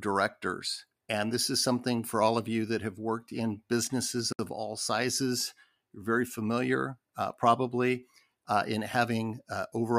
directors. And this is something for all of you that have worked in businesses of all sizes. You're very familiar, uh, probably, uh, in having uh, overall